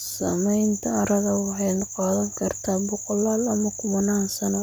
Samaynta carrada waxay qaadan kartaa boqolaal ama kumanaan sano.